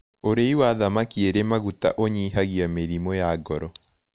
Ũrĩĩ wa thamakĩ ĩrĩ magũta ũnyĩhagĩa mĩrĩmũ ya ngoro